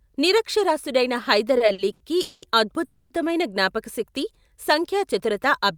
నిరక్షరాస్యుడైన హైదర్ అలీకి అద్భుతమైన జ్ఞాపకశక్తి, సంఖ్యా చతురత